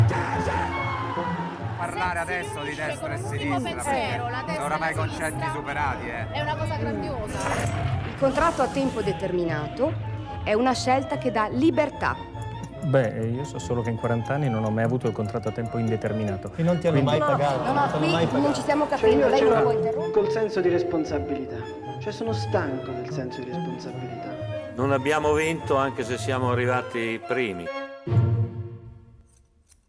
parlare adesso di destra e sinistra, pensiero, la destra oramai concetti superati. Eh. È una cosa grandiosa. Il contratto a tempo determinato è una scelta che dà libertà Beh, eh, io so solo che in 40 anni non ho mai avuto il contratto a tempo indeterminato. E non ti hanno Quindi... mai pagato? No, no, non qui mai pagato. non ci stiamo capendo, cioè lei non può interrompere. Col senso di responsabilità. Cioè sono stanco del senso di responsabilità. Non abbiamo vinto anche se siamo arrivati primi.